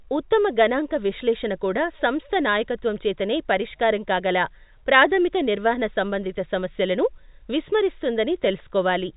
ఉత్తమ గణాంక విశ్లేషణ కూడా సంస్థ నాయకత్వం చేతనే పరిష్కారం కాగల ప్రాథమిక నిర్వహణ సంబంధిత సమస్యలను విస్మరిస్తుందని తెలుసుకోవాలి.